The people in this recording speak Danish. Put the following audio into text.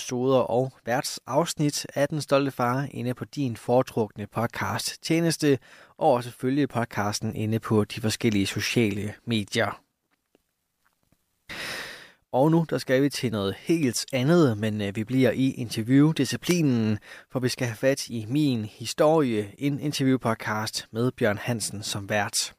og værtsafsnit af Den Stolte Far inde på din foretrukne podcast tjeneste, og også følge podcasten inde på de forskellige sociale medier. Og nu der skal vi til noget helt andet, men øh, vi bliver i interviewdisciplinen, for vi skal have fat i min historie, en interviewpodcast med Bjørn Hansen som vært.